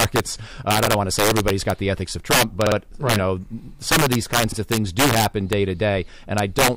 markets. Uh, I don't want to say everybody's got the ethics of Trump, but right. you know, some of these kinds of things do happen day to day, and I don't